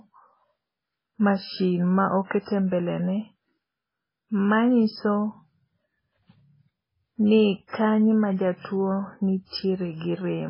masin ma oketo e mbele ne manyiso ni kanyo ema jatuo nitiere gi rem